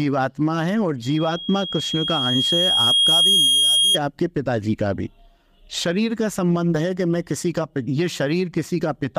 जीवात्मा हैं और जीवात्मा कृष्ण का अंश है आपका भी मेरा भी आपके पिताजी का भी शरीर का संबंध है कि मैं किसी का ये शरीर किसी का पिता